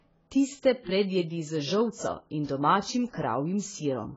tiste predjedi z žolco in domačim kravjim sirom.